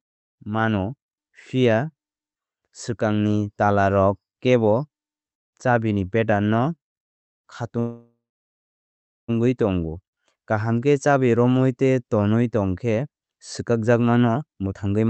mano. Phiya swkang ni tala rok kebo chabi ni pattern no khatungwi tongo. Kaham khe chabi romwi tei tonwi tongkhe swkakjakmano mwthangwi